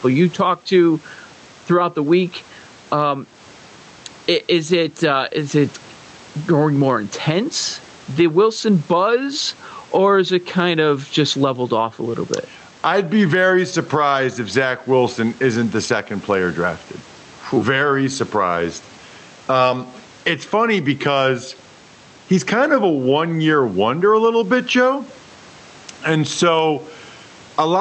you talk to throughout the week? Um, is it uh, is it growing more intense? The Wilson buzz, or is it kind of just leveled off a little bit? I'd be very surprised if Zach Wilson isn't the second player drafted. Very surprised. Um, it's funny because he's kind of a one year wonder a little bit, Joe. And so a lot